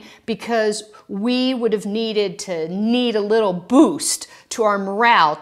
because we would have needed to need a little boost to our morale